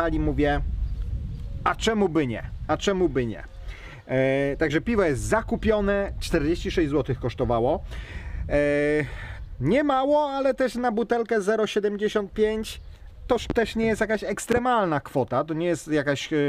Hali, mówię, a czemu by nie? A czemu by nie? także piwo jest zakupione, 46 zł kosztowało. E, nie mało, ale też na butelkę 0,75 to też nie jest jakaś ekstremalna kwota, to nie jest jakaś e,